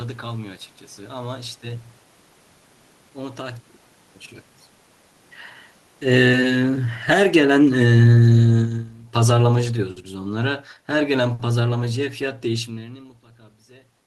tadı kalmıyor açıkçası. Ama işte onu takip ediyoruz. Eee, her gelen eee, pazarlamacı diyoruz biz onlara. Her gelen pazarlamacıya fiyat değişimlerini mutlaka bize